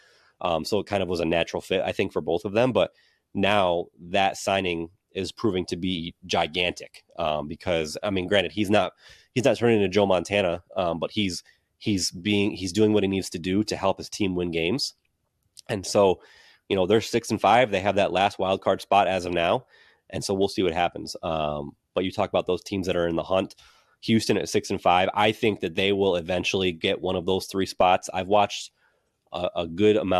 um, so it kind of was a natural fit, I think, for both of them. But now that signing is proving to be gigantic um, because I mean, granted, he's not he's not turning into Joe Montana, um, but he's he's being he's doing what he needs to do to help his team win games, and so you know they're six and five. They have that last wild card spot as of now, and so we'll see what happens. Um, but you talk about those teams that are in the hunt. Houston at six and five. I think that they will eventually get one of those three spots. I've watched a, a good amount